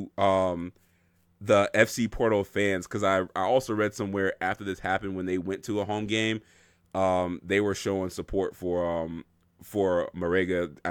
um, the FC Porto fans because I, I also read somewhere after this happened when they went to a home game, um, they were showing support for um, for Marega. I